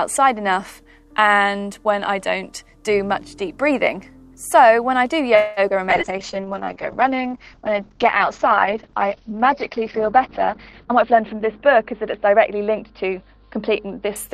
outside enough, and when I don't do much deep breathing. So when I do yoga and meditation, when I go running, when I get outside, I magically feel better. And what I've learned from this book is that it's directly linked to completing this